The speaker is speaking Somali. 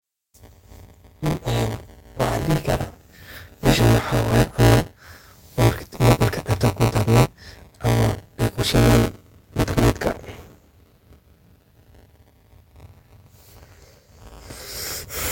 Waqtiga qaar marka aad ku jirto xaalad degdeg ah ama aad isku dayeyso inaad gasho internet-ka si aad u hesho xog muhiim ah, waxaa dhici karta in aad la kulanto fariin sheegaysa in aan xiriir internet jirin, taas oo macnaheedu yahay in qalabkaaga uusan awoodin inuu ku xirmo internet-ka.